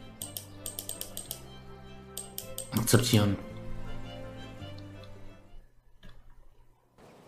Akzeptieren.